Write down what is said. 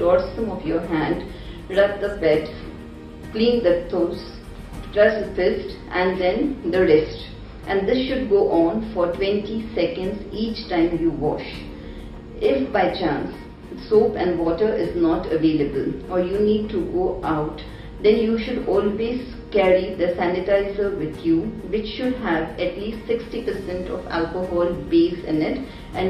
dorsum of your hand, rub the bed, clean the toes, press the fist and then the wrist. And this should go on for 20 seconds each time you wash. If by chance soap and water is not available or you need to go out, then you should always carry the sanitizer with you which should have at least 60% of alcohol base in it and